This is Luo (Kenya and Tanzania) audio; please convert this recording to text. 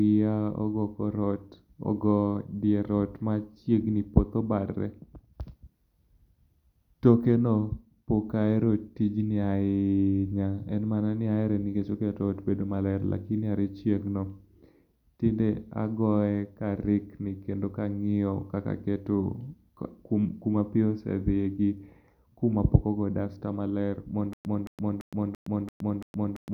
wiya ogo kor ot, ogo dier ot machiegni poth obarre. Tokeno, pok ahero tijni ahinya, en mana ni ahere nikech oketo ot bedo maler lakini are chieng'no, tinde agoye karikni kendo kang'iyo kaka aketo kuma pii osedhiye gi kuma pok ogo dasta maler mondo